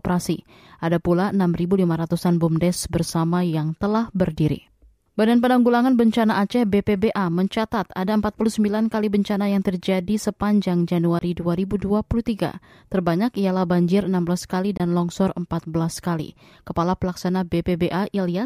beroperasi. Ada pula 6.500an BUMDes bersama yang telah berdiri. Badan Penanggulangan Bencana Aceh BPBA mencatat ada 49 kali bencana yang terjadi sepanjang Januari 2023. Terbanyak ialah banjir 16 kali dan longsor 14 kali. Kepala Pelaksana BPBA Ilyas